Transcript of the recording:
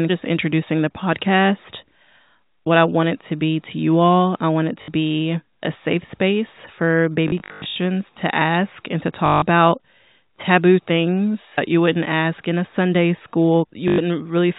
just introducing the podcast, what I want it to be to you all. I want it to be a safe space for baby Christians to ask and to talk about taboo things that you wouldn't ask in a Sunday school, you wouldn't really feel